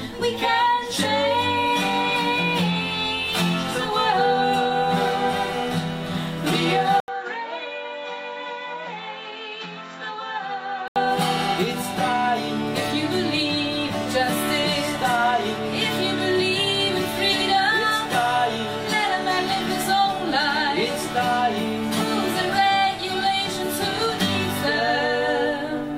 we can change.